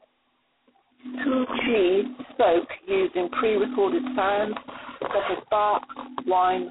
Poo-Chi spoke using prerecorded sounds such as barks, whines,